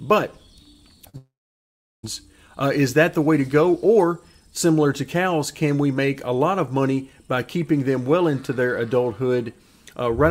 But the remains, uh, is that the way to go or similar to cows, can we make a lot of money by keeping them well into their adulthood, uh, right